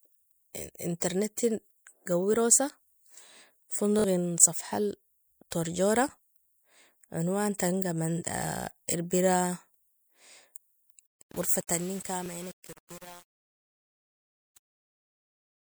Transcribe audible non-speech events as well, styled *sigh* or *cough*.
Internetin gawirosa, fondogin safhal torjora, onwantanga aman *hesitation* irbira gorfatanin kamaenek irbira, siertani hikalega